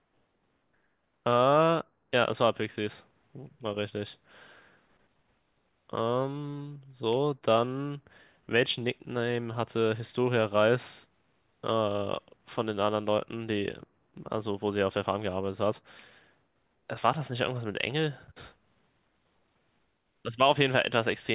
Äh, ja, es war Pixies. War richtig. Ähm, so, dann, welchen Nickname hatte Historia Reis äh, von den anderen Leuten, die, also wo sie auf der Farm gearbeitet hat? Äh, War das nicht irgendwas mit Engel? Das war auf jeden Fall etwas extrem